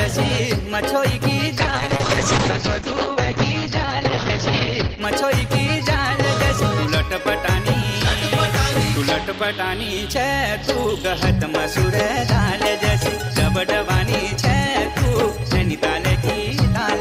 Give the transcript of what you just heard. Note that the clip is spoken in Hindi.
जैसी मछोई छटपटानी छे तू गहत मसूर दाल जैसी डबडवानी छे तू नैनीताल